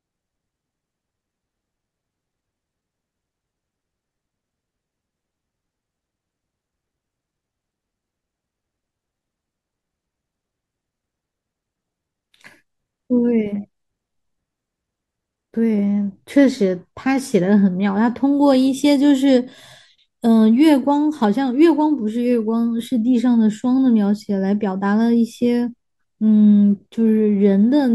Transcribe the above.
对，对，确实他写的很妙。他通过一些就是，嗯、月光好像月光不是月光，是地上的霜的描写，来表达了一些，嗯，就是人的